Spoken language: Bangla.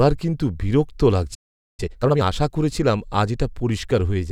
এবার কিন্তু বিরক্ত লাগছে, কারণ আমি আশা করেছিলাম আজ এটা পরিষ্কার হয়ে